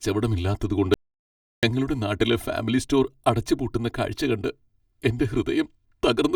കച്ചവടം ഇല്ലാത്തതുകൊണ്ട് ഞങ്ങളുടെ നാട്ടിലെ ഫാമിലി സ്റ്റോർ അടച്ചുപൂട്ടുന്ന കാഴ്ച്ച കണ്ട് എൻ്റെ ഹൃദയം തകർന്നുപോയി.